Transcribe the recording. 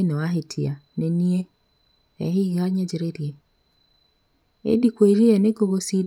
nĩwahĩtia, nĩniĩ, rehe ihiga nyanjĩrĩrie, ĩndikwĩrire nĩ ngũgũcinda,